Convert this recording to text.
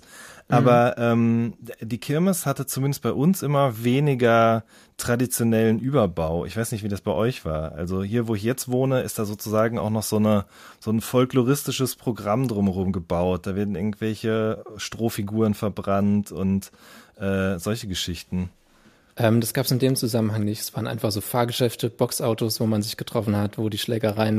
Mhm. Aber mhm. ähm, die Kirmes hatte zumindest bei uns immer weniger traditionellen Überbau. Ich weiß nicht, wie das bei euch war. Also hier, wo ich jetzt wohne, ist da sozusagen auch noch so, eine, so ein folkloristisches Programm drumherum gebaut. Da werden irgendwelche Strohfiguren verbrannt und äh, solche Geschichten. Ähm, das gab es in dem Zusammenhang nicht. Es waren einfach so Fahrgeschäfte, Boxautos, wo man sich getroffen hat, wo die Schlägereien